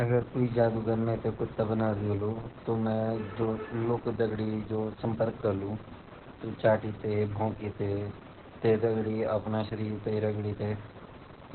अगर के जादूगरअल इन करएल की के इंसान ते कुत्ता बड़ेल ता कुत्ता ता जबतक उ जादूगर चोलु उ वे जादुगरा अंडर वोलु अगर बाद माँ वेन छूट भी डीएल ता